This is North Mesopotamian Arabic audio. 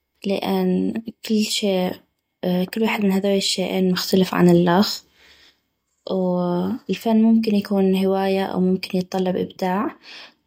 لان كلشي كل ويحد من هذولي الشيئين مختلف عن الخ والفن ممكن يكون هواية او ممكن يتطلب ابداع